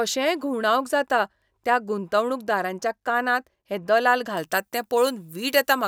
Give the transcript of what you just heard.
कशेय घुवंडावंक जाता त्या गुंतवणूकदारांच्या कानांत हे दलाल घालतात तें पळोवन वीट येतात